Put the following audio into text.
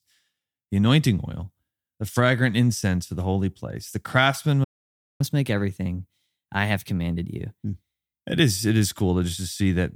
the anointing oil the fragrant incense for the holy place. The craftsman must make everything. I have commanded you. Hmm. It is it is cool to just to see that